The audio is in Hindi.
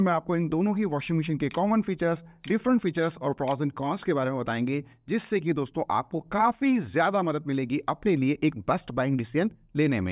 मैं आपको इन दोनों की वॉशिंग मशीन के कॉमन फीचर्स डिफरेंट फीचर्स और प्रॉज एंड कॉन्स के बारे में बताएंगे जिससे कि दोस्तों आपको काफ़ी ज़्यादा मदद मिलेगी अपने लिए एक बेस्ट बाइंग डिसीजन लेने